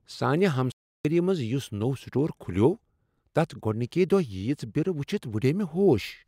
سانہ ہمسایہ گٔری منٛز یس نوٚو سٹور کھلیوو تتھ گۄڑنکی دۄہ ییژ برٕ وٕچھتھ وٕڑییہ مےٚ ہوش۔